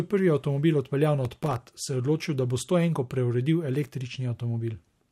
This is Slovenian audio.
prvi avtomobil odpeljal na odpad, se je odločil, da bo stoenko preuredil v električni avtomobil.